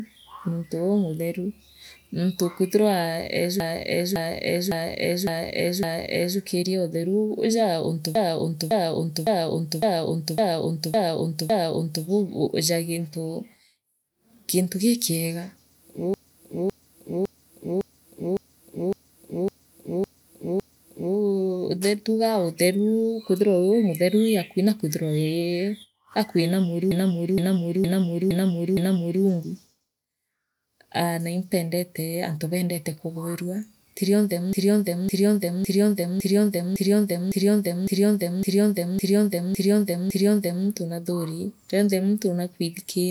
muntu umutheru muntu ukwithirwa enjukiria utheru jaa untu buubu ja gintu gintu gikiega uu tha tugaa utheru kwithira wii umutheru ii akui na kwithirwa uriakui na Murungu aa naaimpendete antu beendete kugwira ti rionthe muntu naathuri rionthe muntu naakwithikiraa.